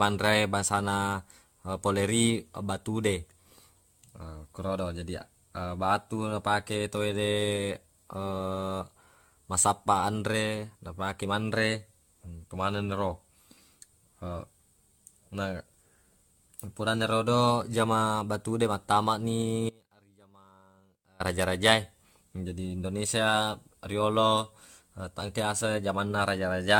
manre bangsana pole ri batude he kerodo. Jadi batu napake tawwede massappa anre nafake manre engka manenniro. Na purana erodo jaman batude mattamani raja-rajae. Jadi indonesia riyolo engka riyaseng jamanna raja-rajade.